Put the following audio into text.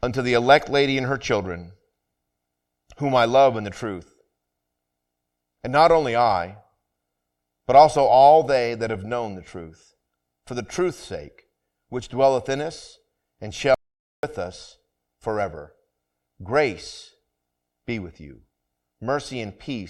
unto the elect lady and her children, whom I love in the truth. And not only I, but also all they that have known the truth, for the truth's sake, which dwelleth in us and shall with us forever. Grace be with you. Mercy and peace